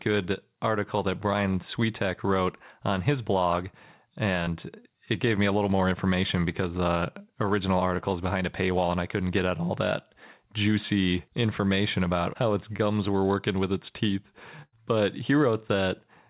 good article that Brian Switek wrote on his blog, and it gave me a little more information because the original article is behind a paywall, and I couldn't get at all that juicy information about how its gums were working with its teeth. But he wrote that